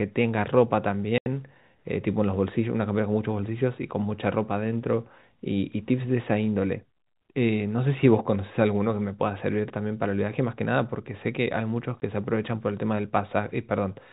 que tenga ropa también, eh, tipo en los bolsillos, una campera con muchos bolsillos y con mucha ropa dentro, y, y tips de esa índole. Eh, no sé si vos conoces alguno que me pueda servir también para el viaje, más que nada, porque sé que hay muchos que se aprovechan por el tema del pasaje, eh, perdón,